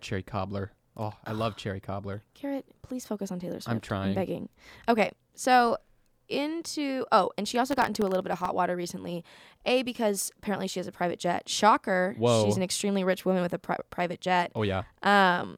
cherry cobbler. Oh, I love cherry cobbler. Garrett, please focus on Taylor Swift. I'm trying. I'm begging. Okay, so into oh, and she also got into a little bit of hot water recently. A because apparently she has a private jet. Shocker, Whoa. she's an extremely rich woman with a pri- private jet. Oh yeah. Um,